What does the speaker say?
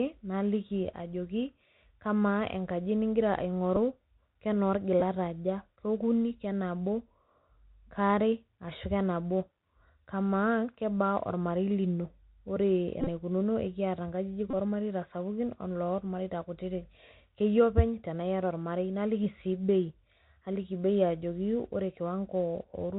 naliki ajoki kamaa enkaji nigira aing'oru kenoolgilat aja? Kokuni, kenabo, kaare ashu kenabo ? Kamaa, kebaa olmarei lino? Ore eneikununo ekiata inkajijik ormareita sapukin oloolmareita kutiti, keyie openy tenaaiata olmarei naliki sii bei, naliki bei ajoki ore kiwango